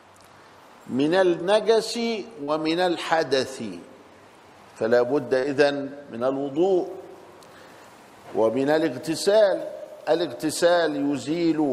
من النجس ومن الحدث فلا بد إذن من الوضوء ومن الاغتسال الاغتسال يزيل